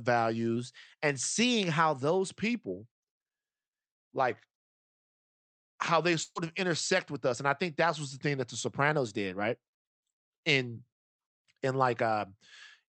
values, and seeing how those people, like, how they sort of intersect with us. And I think that was the thing that The Sopranos did, right? In, in like, uh,